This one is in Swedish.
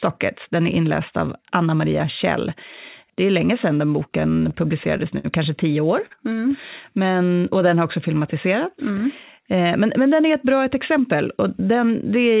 Stockett. Den är inläst av Anna Maria Kjell. Det är länge sedan den boken publicerades nu, kanske tio år. Mm. Men, och den har också filmatiserats. Mm. Eh, men, men den är ett bra ett exempel. Och den, det